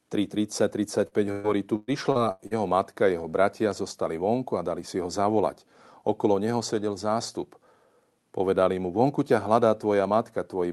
3.30, 35 hovorí, tu prišla jeho matka, jeho bratia, zostali vonku a dali si ho zavolať. Okolo neho sedel zástup. Povedali mu, vonku ťa hľadá tvoja matka, tvoji